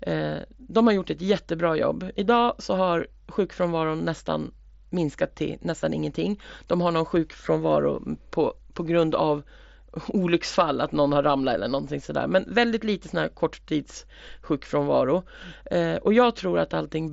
Eh, de har gjort ett jättebra jobb. Idag så har sjukfrånvaron nästan minskat till nästan ingenting. De har någon sjukfrånvaro på, på grund av olycksfall, att någon har ramlat eller någonting sådär. Men väldigt lite sån här korttidssjukfrånvaro. Eh, och jag tror att allting